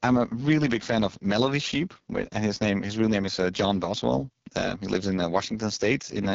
am a really big fan of Melody Sheep, and his name his real name is uh, John Boswell. Uh, he lives in uh, Washington State in uh,